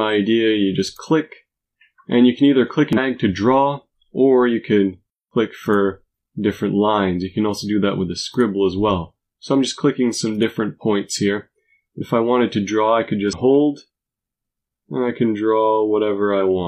idea. You just click, and you can either click drag to draw, or you can click for different lines. You can also do that with a scribble as well. So I'm just clicking some different points here. If I wanted to draw, I could just hold, and I can draw whatever I want.